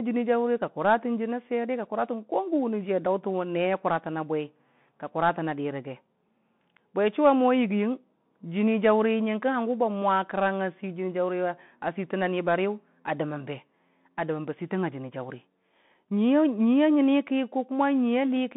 a jəni jauriyʊ ka kʊratən jəna sweri ka kʊratən ko gə wən ji a dautənwi wʊne kʊralan i ne ka kʊratən a di gre, bwe chʊwi a mʊ a yəgiyən, jəni jauri ngənke hangʊ ba mwa kərang a sitən jəni jauri gəra nibari yən a dəmənbe a dəmənbe ngənke ba si rəgən nyui ya ngəni ko kuma nyui ngəni